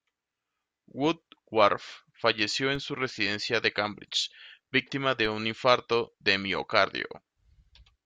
Woodward falleció en su residencia de Cambridge víctima de un infarto de miocardio.